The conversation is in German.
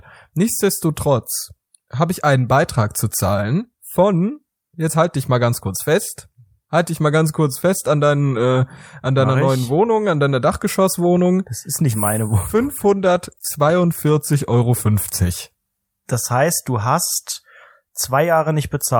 Nichtsdestotrotz habe ich einen Beitrag zu zahlen von, jetzt halt dich mal ganz kurz fest, halt dich mal ganz kurz fest an deinen, äh, an deiner Mach neuen ich? Wohnung, an deiner Dachgeschosswohnung. Das ist nicht meine Wohnung. 542,50 Euro. Das heißt, du hast zwei Jahre nicht